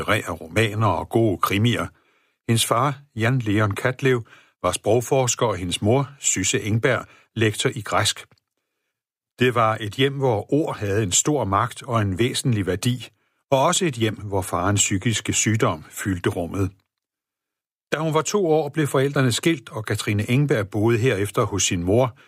litterære romaner og gode krimier. Hendes far, Jan Leon Katlev, var sprogforsker, og hendes mor, Sysse Engberg, lektor i græsk. Det var et hjem, hvor ord havde en stor magt og en væsentlig værdi, og også et hjem, hvor farens psykiske sygdom fyldte rummet. Da hun var to år, blev forældrene skilt, og Katrine Engberg boede herefter hos sin mor,